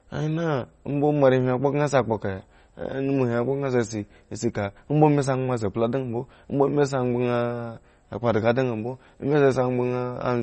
ayina mbo moarehwin za kpo ka nha sa kpo kahe anum hi akpo ka nha sisi ka mbo a me si ngban sa mble si dinhambo mbo ame si angban akpha ygi dinha mbo ame sasi angban anzho